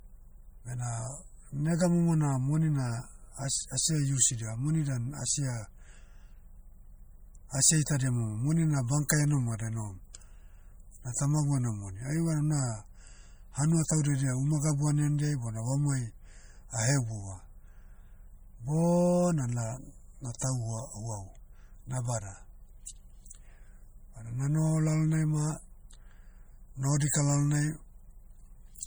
Bena, nega momo na moni na, as- asia iusidia. Moni dan asia- asia itadia momo. Moni na bankai enohom vada enohom. Na tamagu ena moni. Ai vada una, hanua taudia edia uma gabu aniandiai bona vamuai, aheubuva. Bona la- na tau hua- uahu, na bada. Vada nanoho lalonai ma, noho dika lalonai,